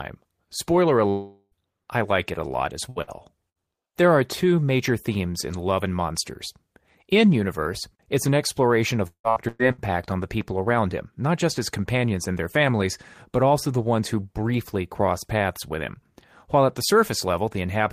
Spoiler alert, I like it a lot as well. There are two major themes in Love and Monsters in universe it's an exploration of the Doctor's impact on the people around him, not just his companions and their families, but also the ones who briefly cross paths with him. While at the surface level, the inhabitants